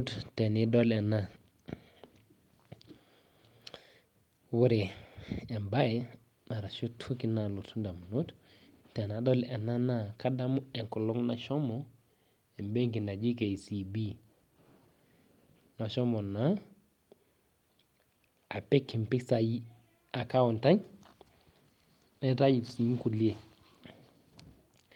the promt.